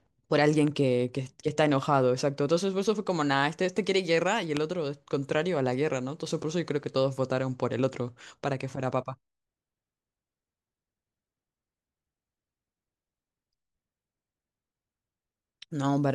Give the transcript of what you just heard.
Por alguien que, que- que está enojado, exacto. Entonces, por eso fue como, nada, este, este quiere guerra y el otro es contrario a la guerra, ¿no? Entonces, por eso yo creo que todos votaron por el otro para que fuera papa. No, para